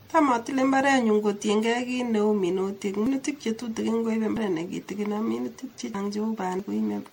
Tam atilei mbarenyu kotiengei kiit neuminuutik, minuutik che tutikin koibe mbaret nekitikin ak minuutik chechang cheu bandeek